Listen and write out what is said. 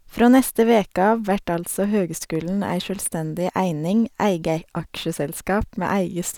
Frå neste veke av vert altså høgskulen ei sjølvstendig eining, eige aksjeselskap med eige